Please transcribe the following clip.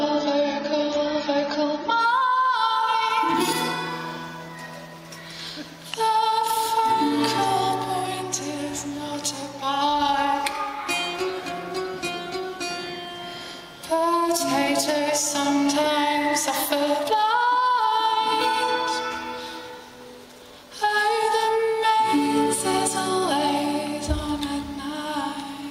spectator, sometimes I felt like